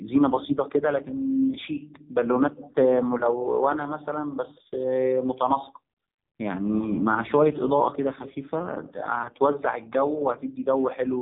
زينه بسيطه كده لكن شيك بالونات آه، ملونه مثلا بس آه، متناسقه يعني مع شويه اضاءه كده خفيفه هتوزع الجو وهتدي جو حلو